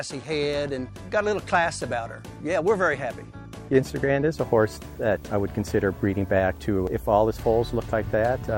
head and got a little class about her. Yeah, we're very happy. Instagrand is a horse that I would consider breeding back to. If all his foals look like that, uh,